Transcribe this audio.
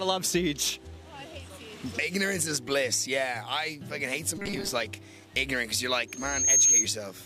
love Siege. Oh, Siege. Ignorance is bliss. Yeah, I fucking hate somebody who's like ignorant because you're like, man, educate yourself.